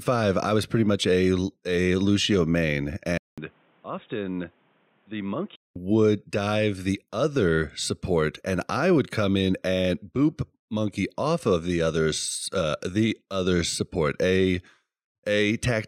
five, I was pretty much a a Lucio main, and often the monkey would dive the other support, and I would come in and boop monkey off of the others uh, the other support a a tactic